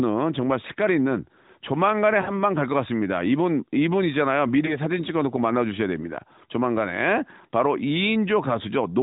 분은 정말 색깔이 있는 조만간에 한방갈 것 같습니다. 이분, 이분 이잖아요 미리 사진 찍어놓고 만나주셔야 됩니다. 조만간에. 바로 2인조 가수죠.